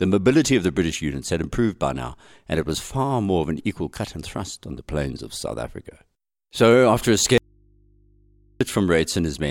The mobility of the British units had improved by now, and it was far more of an equal cut and thrust on the plains of South Africa. So, after escaping, split from Reitz and his